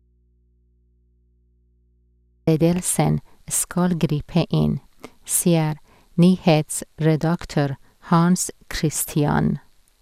ledelsen skal gripe inn, sier nyhetsredaktør Hans-Christian.